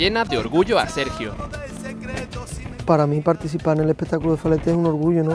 llena de orgullo a Sergio. Para mí participar en el espectáculo de Falete es un orgullo, ¿no?